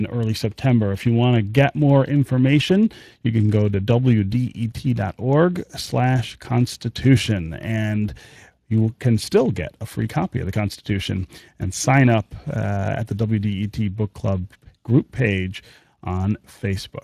early September. If you want to get more information, you can go to wdet.org slash constitution and you can still get a free copy of the Constitution and sign up uh, at the WDET Book Club group page on Facebook.